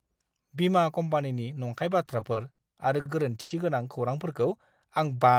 बीमा कम्पानिनि नंखाय बाथ्राफोर आरो गोरोनथिगोनां खौरांफोरखौ आं